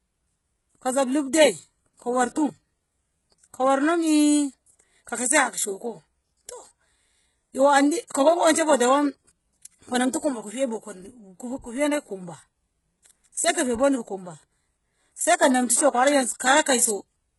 ka zab lugde ko wartu ko warnom'i ko Kasi ahau shoko too yo Andi yogommu onshe bo dawam ko namtu kumba kofe bo kanni ko kofena ki kumba saiko namtu boni ki kumba saiko namtu shoko har yanxu